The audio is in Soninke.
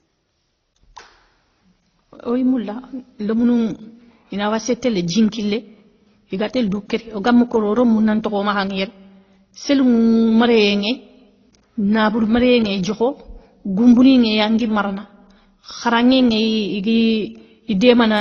Oy moula lémounou ina wassé téla djinkilé, igatélé dou kéri ogama kori o romou na ntokhomakha nŋa yéré, sélinŋou méréyé nŋéy, naboure méréyé nŋéy diokho, goumbeni nŋéy angui marana, kharanŋé nŋéy igui idémana